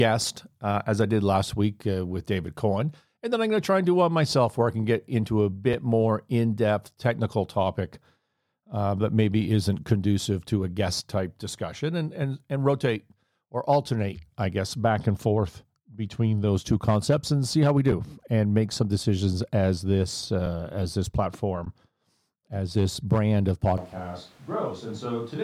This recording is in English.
guest, uh, as I did last week uh, with David Cohen. And then I'm going to try and do one myself where I can get into a bit more in depth technical topic uh, that maybe isn't conducive to a guest type discussion and, and, and rotate or alternate, I guess, back and forth between those two concepts and see how we do and make some decisions as this uh, as this platform as this brand of podcast grows and so today